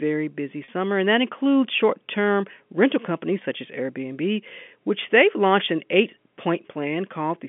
very busy summer, and that includes short term rental companies such as Airbnb, which they've launched an eight point plan called the